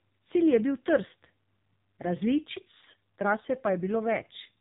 Cilj je bil Trst, različic trase pa je bilo več.